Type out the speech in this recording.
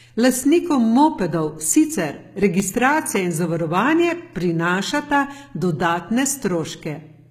Lastnikom mopedov sicer registracija in zavarovanje prinašata dodatne stroške.